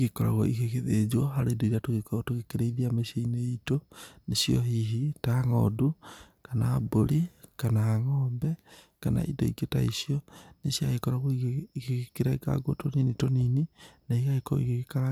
igĩkoragwo igĩgĩthĩnjwo, harĩ indo irio tũgĩkoragwo tũgĩkĩrĩithia mĩciĩ-inĩ itũ, nĩ cio hihi ta ng'ondu, kana mbũri kana ng'ombe kana indo ingĩ ta icio, nĩ cio igĩkoragwo igĩkĩrengagwo tũnini tũnini, na igagĩkorwo igĩkarangĩrwo